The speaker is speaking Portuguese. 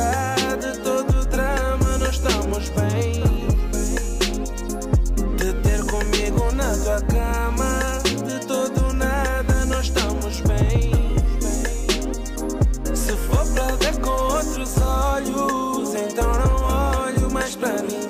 De todo o drama não estamos bem De ter comigo na tua cama De todo nada não estamos bem Se for pra ver com outros olhos Então não olho mais pra